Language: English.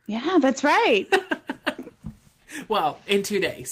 Yeah, that's right. well, in two days.